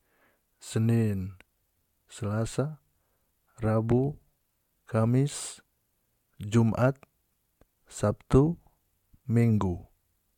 Senin selasa rabu kamis jum'at sabtu minggu